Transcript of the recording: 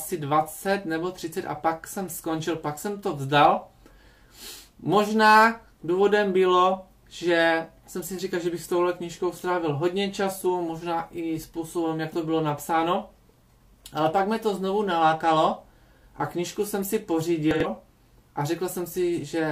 asi 20 nebo 30 a pak jsem skončil, pak jsem to vzdal. Možná důvodem bylo, že jsem si říkal, že bych s touhle knižkou strávil hodně času, možná i způsobem, jak to bylo napsáno. Ale pak mě to znovu nalákalo a knižku jsem si pořídil a řekl jsem si, že